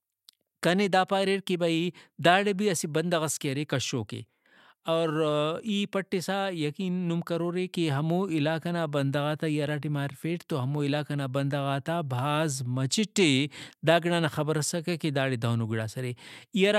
کنے دا پاریر کہ بھئی داڑے بھی اسہ بندغس کہ ارے کشوکے اور ای پٹسا یقین نم کرورے کہ ہمو علاقہ نا بندغاتا ای ہراٹائما ہرفیٹ تو ہمو علاقہ نا بندغاتا بھاز مچٹے دا گڑانا خبر اسکہ کہ داڑے دہنو گڑاس ارے۔ ای